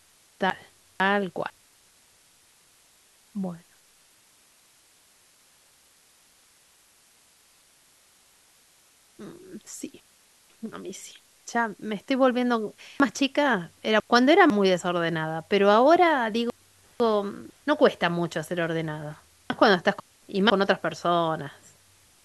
tal cual. Bueno. Mm, Sí, a mí sí. Ya me estoy volviendo. Cuando era más chica era muy desordenada, pero ahora digo, mm, no cuesta mucho ser ordenada. Y más cuando estás con otras personas.